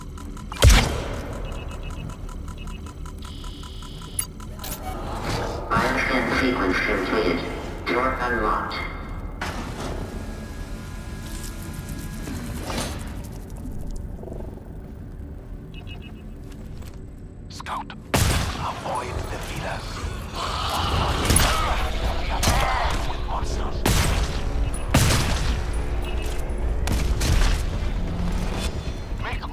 Avoid the feeders.